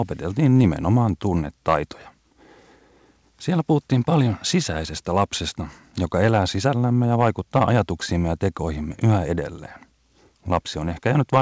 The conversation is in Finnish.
opeteltiin nimenomaan tunnetaitoja. Siellä puhuttiin paljon sisäisestä lapsesta, joka elää sisällämme ja vaikuttaa ajatuksiimme ja tekoihimme yhä edelleen. Lapsi on ehkä jäänyt